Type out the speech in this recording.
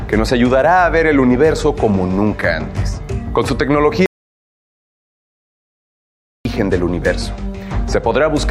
que nos ayudará a ver el universo como nunca antes. Con su tecnología origen del universo. Se podrá buscar